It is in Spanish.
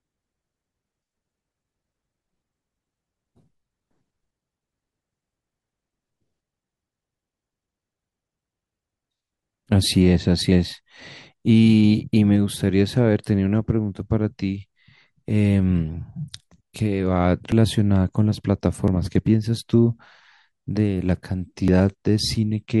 Así es, así es. Y, y me gustaría saber, tenía una pregunta para ti em, que va relacionada con las plataformas. ¿Qué piensas tú de la cantidad de cine que